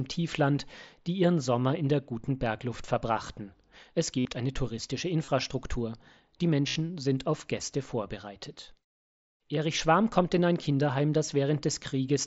Tiefland, die ihren Sommer in der guten Bergluft verbrachten. Es gibt eine touristische Infrastruktur. Die Menschen sind auf Gäste vorbereitet. Erich Schwarm kommt in ein Kinderheim, das während des Krieges